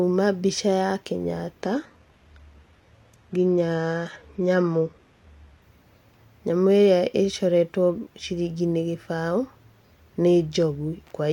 kuuma mbica ya Kenyatta nginya nyamũ. Nyamũ ĩrĩa ĩcoretwo ciringi-inĩ gĩbaũ nĩ njogu kwa